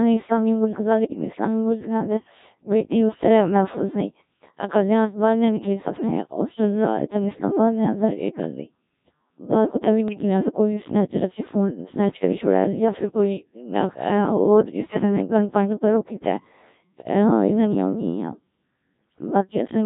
اسلامی ملک زا لیکن اسلامی ملک نے اندر بیٹی اس طرح محفوظ نہیں۔ اکیلیاں آس باہر نیاں نکلے سکنے۔ ہوسٹل راہ اتن اسلامباد نے اندر اے گل دی۔ باہر کتے وی نکلیاں تہ کوئی سنیٹچر اچھی فون سنیٹچ کری شوڑا یا فر کوئی اور اس طرح نے گن پوائنٹ اپر روکی تے انانی اونیا۔ باقی اساں نے